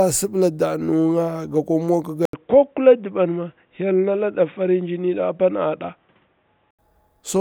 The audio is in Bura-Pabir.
a sibila nda nu nga ga kwa mwakika ri, ko kula ɗi ban ma, hyel ƙi nalɗan farin jinin da apan aɗam so